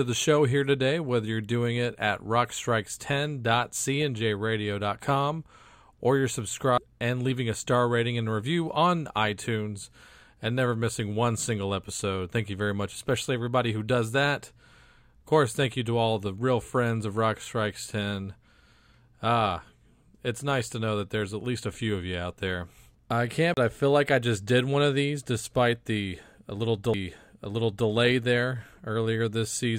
the show here today, whether you're doing it at rockstrikes10.cnjradio.com or you're subscribed and leaving a star rating and review on iTunes and never missing one single episode. Thank you very much, especially everybody who does that. Of course, thank you to all the real friends of Rock Strikes 10. Ah, it's nice to know that there's at least a few of you out there. I can't it. I feel like I just did one of these despite the a little delay there earlier this season,